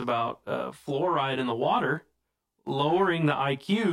about uh, fluoride in the water lowering the IQs